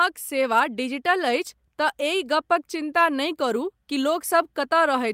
अहाँक सेवा डिजिटल अछि तँ एहि गपक चिन्ता नहि करू कि लोकसभ कतय रहैत